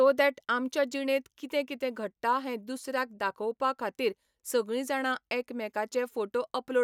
so that आमच्या जिणेंत कितें कितें घडटा हें दुसऱ्याक दाखोवपा खातीर सगळीं जाणां एकामेकाचे फोटो अपलोड